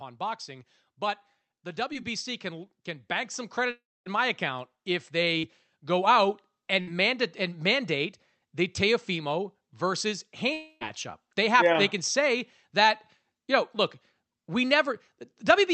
boxing, but the WBC can can bank some credit in my account if they go out and mandate and mandate the Teofimo versus Haney matchup. They have yeah. they can say that you know look we never, WBC